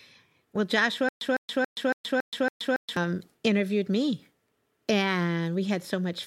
Well, Joshua, um, interviewed me, and we had so much